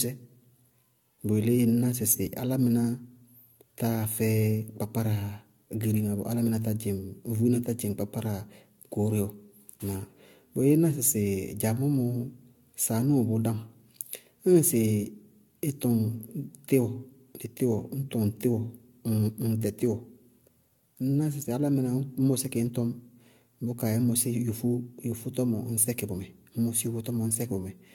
bʋ yelé ñŋ ná sɩsɩ álámɩná táa fɛ kpápkáráa girimá bɔɔ, álámɩná tá dzɩŋ vuúna tá dzɩŋ kpápkáráa goóre bɔɔ. Ŋnáa? Tɔ ɩɩ ná sɩsɩ dza boémɔ mɔ, dza, saanʋʋ wɛ bʋʋdáŋ. Ñŋsɩ ɩ tɔŋ tɩwɔ, ŋ tɩwɔ dɩ tɔŋ tɩwɔ, ŋŋtɛ tɩwɔ, ŋñná sɩsɩ álámɩná, ñŋ mɔsɩ kɩ ŋñ tɔñ, bʋ kaayɛ ŋñ mɔsɩ yofó tɔmɔ ŋñ sɛkɩ bʋmɛ, ŋñ mɔsɩ yofó tɔmɔ ŋñ sɛkɩ bʋmɛ.